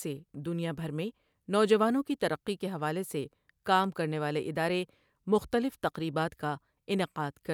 سے دنیا بھر میں نوجوانوں کی ترقی کے حوالے سے کام کرنے والے ادارے مختلف تقریبات کا انعقاد